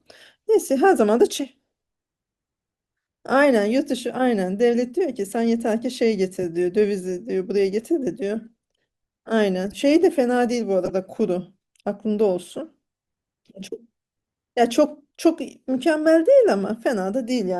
Neyse her zaman da çek. Aynen yurt dışı aynen. Devlet diyor ki sen yeter ki şey getir diyor. Dövizi diyor buraya getir de diyor. Aynen. Şey de fena değil bu arada kuru. Aklında olsun. Çok, ya çok çok mükemmel değil ama fena da değil yani.